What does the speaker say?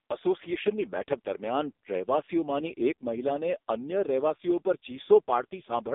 અસોસિએશનની બેઠક દરમિયાન રહેવાસીઓમાંની એક મહિલાને અન્ય રહેવાસીઓ પર ચીસો પાડતી સાંભળવી